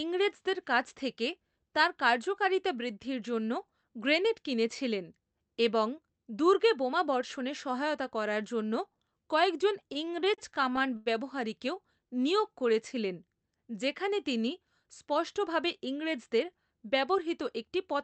ইংরেজদের কাছ থেকে তাঁর কার্যকারিতা বৃদ্ধির জন্য গ্রেনেড কিনেছিলেন এবং দুর্গে বোমাবর্ষণে সহায়তা করার জন্য কয়েকজন ইংরেজ কামান ব্যবহারীকেও নিয়োগ করেছিলেন, যেখানে তিনি স্পষ্টভাবে ইংরেজদের ব্যবহৃত একটি